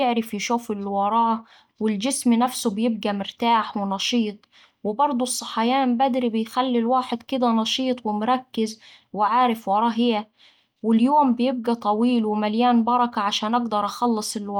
ويعرف يشوف اللي وراه والجسم نفسه بيبقا مرتاح ونشيط و برده الصحيان بدري بيخلي الواحد كدا نشيط ومركز وعارف وراه إيه واليوم بيبقا طويل ومليان بركة عشان أقدر أخلص اللي